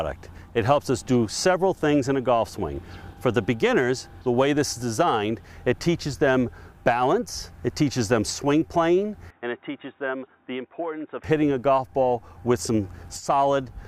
product. It helps us do several things in a golf swing. For the beginners, the way this is designed, it teaches them balance, it teaches them swing plane, and it teaches them the importance of hitting a golf ball with some solid,